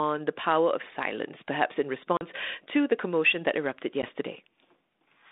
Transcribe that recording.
on the power of silence, perhaps in response to the commotion that erupted yesterday.